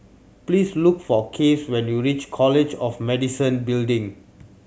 please look for Case when you reach College of Medicine Building